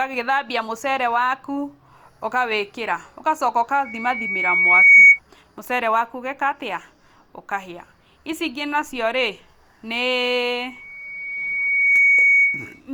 ũgagĩthambia mũcere waku ũkawĩkĩra, ũgacoka ũkathimathimĩra mwaki, mũcere waku ũgeka atĩa, ũkahĩa. Ici ingĩ nacio rĩ nĩĩ